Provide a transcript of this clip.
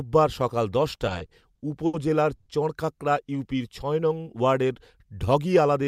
রোববার সকাল দশটায় উপজেলার চরকাঁকড়া ইউপির ছ নং ওয়ার্ডের ঢগি আলাদের